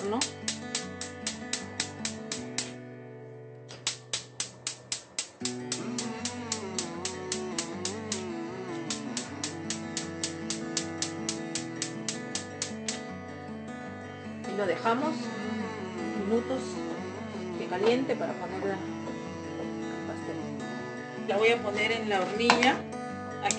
horno y lo dejamos minutos de caliente para poner la pastel. La voy a poner en la hornilla a